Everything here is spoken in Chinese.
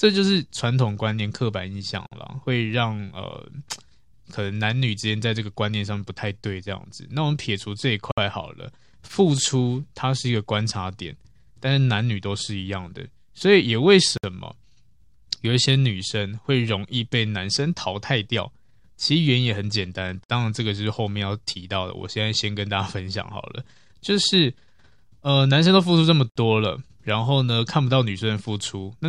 这就是传统观念、刻板印象了，会让呃。可能男女之间在这个观念上不太对，这样子。那我们撇除这一块好了，付出它是一个观察点，但是男女都是一样的，所以也为什么有一些女生会容易被男生淘汰掉，其实原因也很简单。当然这个就是后面要提到的，我现在先跟大家分享好了，就是呃，男生都付出这么多了。然后呢，看不到女生的付出，那